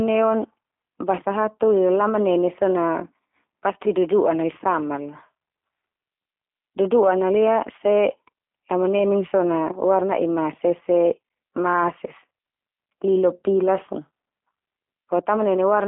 neon basa hatoli la lamanene so na pasti dudu'an nal samala. Dudu'an nal ia se lamanenen so na warna emas ia se mas ia so, lilo pilas ia, fo tamanen warna